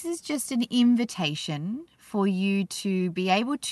is just an invitation for you to be able to